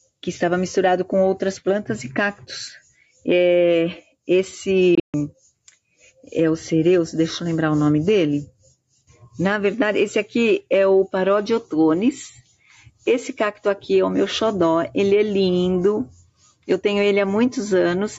que estava misturado com outras plantas e cactos. É, esse é o cereus, deixa eu lembrar o nome dele. Na verdade, esse aqui é o Parodiotones. Esse cacto aqui é o meu xodó, ele é lindo. Eu tenho ele há muitos anos,